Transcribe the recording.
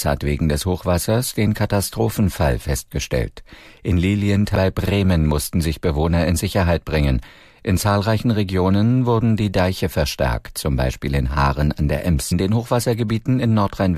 hat wegen des Hochwassers den Katastrophenfall festgestellt. In Lilienthal bei Bremen mussten sich Bewohner in Sicherheit bringen. In zahlreichen Regionen wurden die Deiche verstärkt, zum Beispiel in Haaren an der Ems. In den Hochwassergebieten in